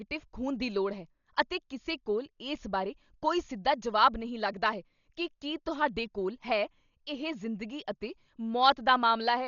Negative ਖ਼ੂਨ ਦੀ ਲੋੜ ਹੈ, ਅਤੇ ਕਿਸੇ ਕੋਲ ਇਸ ਬਾਰੇ ਕੋਈ ਸਿੱਧਾ ਜਵਾਬ ਨਹੀਂ ਲੱਗਦਾ ਹੈ ਕੀ ਕੀ ਤੁਹਾਡੇ ਕੋਲ ਹੈ ਇਹ ਜ਼ਿੰਦਗੀ ਅਤੇ ਮੌਤ ਦਾ ਮਾਮਲਾ ਹੈ!